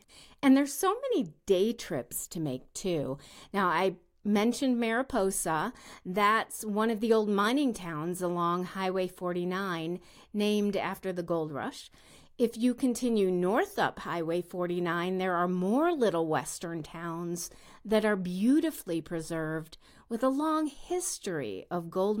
And there's so many day trips to make too. Now, I mentioned Mariposa. That's one of the old mining towns along Highway 49, named after the gold rush. If you continue north up Highway 49, there are more little western towns that are beautifully preserved with a long history of gold